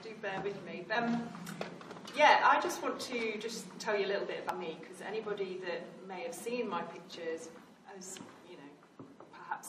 do bear with me. But um, yeah, I just want to just tell you a little bit about me, because anybody that may have seen my pictures has, you know, perhaps